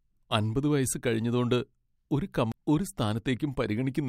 അമ്പത് വയസ്സ് കഴിഞ്ഞതോണ്ട്, ഒരു കമ്പനിയും ഒരു സ്ഥാനത്തേക്കും പരിഗണിക്കുന്നില്ല.